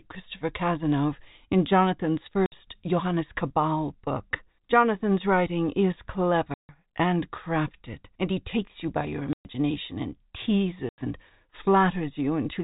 Christopher Cazenove in Jonathan's first Johannes Cabal book. Jonathan's writing is clever and crafted, and he takes you by your imagination and teases and flatters you until